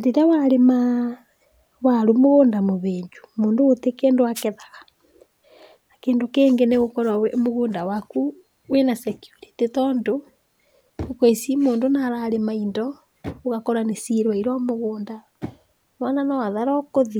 rĩrĩa warĩma waru mũgũnda mũhĩnju mũndũ gũtĩkĩndũ arĩmaga. Na kĩndũ kĩngĩ nĩ gũkorwo wĩ mũgũnda waku wĩna cekurĩtĩ tondũ thukũ ici mũndũ nĩ arĩma indo ũgakora nĩciirwe iro mũgũnda nĩ wona no hathara wĩkũthi.